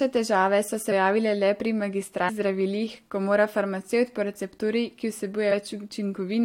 težave so se pojavile le pri magistralnih zdravilih, ko mora farmacevt po recepturi, ki vsebuje več učinkovin,